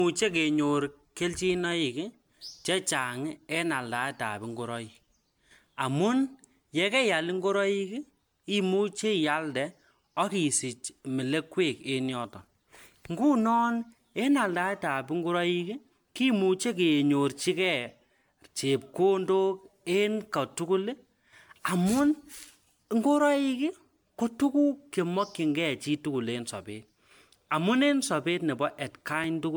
kenyor kelchinoik chechang en aldaet ab ngoroik amun ye keal ngoroik imuche ialde ak isich melekwek en yoton. Ngunon en aldaet ab ngoroik kimuche kenyorjige chepkondok en kotugul amun ngoroik kot tuguk chemokinge chi tugul en sobet. Amun en sobet nebo atkan